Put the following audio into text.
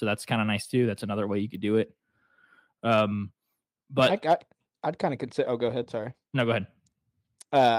that's kind of nice too. That's another way you could do it. Um, but I, I'd kind of consider, oh, go ahead. Sorry. No, go ahead. Uh,